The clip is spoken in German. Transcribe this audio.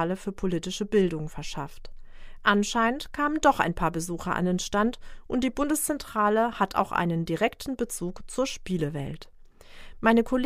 für politische Bildung verschafft. Anscheinend kamen doch ein paar Besucher an den Stand und die Bundeszentrale hat auch einen direkten Bezug zur Spielewelt. Meine